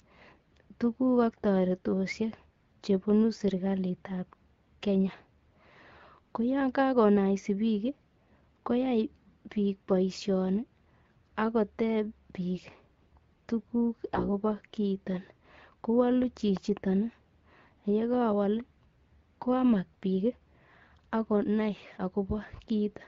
tuguk ak toretoshek che bunu serkalit ab Kenya. Ko yon kagonaisi biiik, koyai biik boisioni ak koteb biik tuguk agobo kiiton kowolu chichiton, ye kawol koyamak biik ak konai agobo kiito.